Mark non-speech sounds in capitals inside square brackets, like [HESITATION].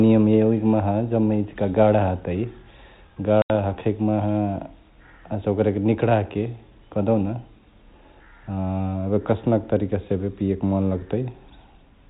पनियाम एवैक माहा जम्मा इचिका गाढा हतई । गाढा हखैक माहा हसे ओकरेके निकडाके कहदेउन् [HESITATION] एबे कसनक तरिकासे एबे पियके मन लगतई